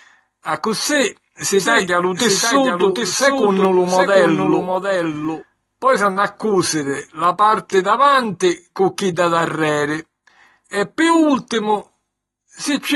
Accussì si tàgghia lu tissutu secunnu lu modellu. Poi s'hannu a cùsiri la parti davanti cu chidda darreri e pi ùltimu si ci